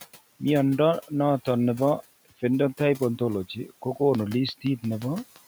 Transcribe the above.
Mnyondo noton nebo Phenotype Ontology kogonu listiit nebo